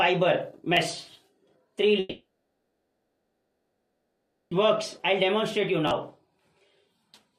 fiber mesh. Three works, I'll demonstrate you now.